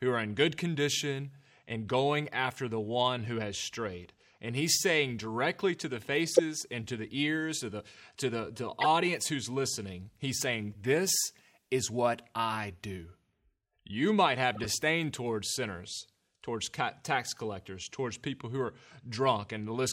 who are in good condition and going after the one who has strayed. And he's saying directly to the faces and to the ears, to the, to the, to the audience who's listening, he's saying, This is what I do. You might have disdain towards sinners, towards tax collectors, towards people who are drunk, and the list